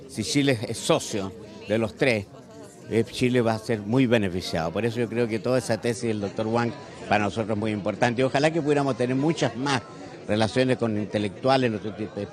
si Chile es socio de los tres, eh, Chile va a ser muy beneficiado. Por eso yo creo que toda esa tesis del doctor Wang para nosotros es muy importante. ojalá que pudiéramos tener muchas más relaciones con intelectuales,